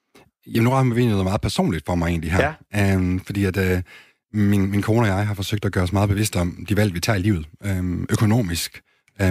Jamen, nu rammer vi noget meget personligt for mig egentlig her. Ja. Øhm, fordi at øh, min, min kone og jeg har forsøgt at gøre os meget bevidste om de valg, vi tager i livet, øhm, økonomisk, øhm,